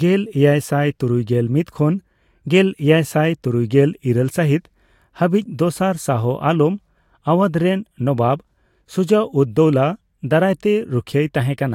ᱜᱮᱞ ᱮᱭᱟᱭ ᱥᱟᱭ ᱛᱩᱨᱩᱭᱜᱮᱞ ᱢᱤᱛ ᱠᱷᱚᱱ ᱜᱮᱞ ᱮᱭᱟᱭᱥᱟᱭ ᱛᱩᱨᱩᱭᱜᱮᱞ ᱤᱨᱟᱹᱞ ᱥᱟᱦᱤᱛ ᱦᱟᱹᱵᱤᱡ, ᱫᱚᱥᱟᱨ ᱥᱟᱦᱚ ᱟᱞᱚᱢ, ᱟᱣᱟᱫᱷ ᱨᱮᱱ ᱱᱚᱵᱟᱵ ᱥᱩᱡᱟᱼᱩᱫᱼᱫᱳᱣᱞᱟ ᱫᱟᱨᱟᱭᱛᱮ ᱨᱩᱠᱷᱤᱭᱟᱹᱭ ᱛᱟᱦᱮᱸ ᱠᱟᱱᱟ